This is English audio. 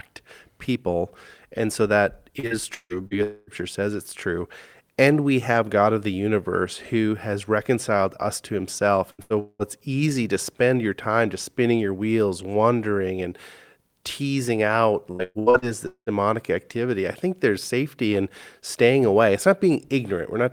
people. And so that is true because scripture says it's true. And we have God of the universe who has reconciled us to himself. And so it's easy to spend your time just spinning your wheels, wondering and teasing out like what is this demonic activity i think there's safety in staying away it's not being ignorant we're not